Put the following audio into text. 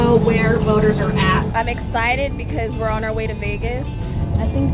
know where voters are at. I'm excited because we're on our way to Vegas I think